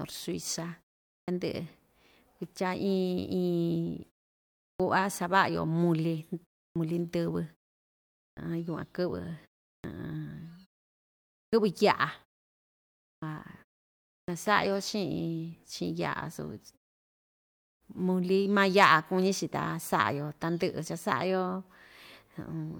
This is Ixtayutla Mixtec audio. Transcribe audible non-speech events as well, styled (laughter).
norsuiza tandɨ'ɨ kutya iin iin ku'va sava'a‑yo muli muli ndɨvɨ (hesitation) yukuan kɨ'vɨ (hesitation) kɨ'vɨ ya'a nasa'a‑yo chi'in chi'in ya'a su muli ma ya'a kuñi‑chi ta sa'a‑yo tandɨ'ɨ cha‑sa'a‑yo